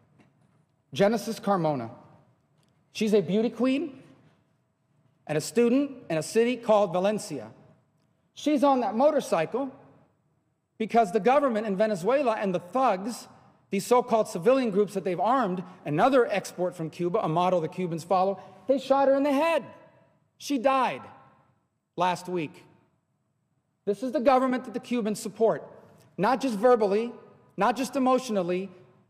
Genesis Carmona. She's a beauty queen and a student in a city called Valencia. She's on that motorcycle because the government in Venezuela and the thugs, these so called civilian groups that they've armed, another export from Cuba, a model the Cubans follow, they shot her in the head. She died last week. This is the government that the Cubans support, not just verbally, not just emotionally,